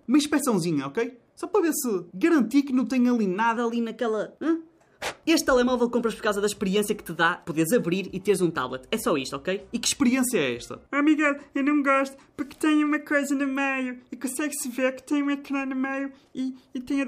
uma inspeçãozinha, ok? Só para ver se garantir que não tem ali nada ali naquela. Hã? Este telemóvel compras por causa da experiência que te dá poderes abrir e teres um tablet. É só isto, ok? E que experiência é esta? Oh, amiga, eu não gosto porque tem uma coisa no meio e consegue-se ver que tem um ecrã no meio e, e tem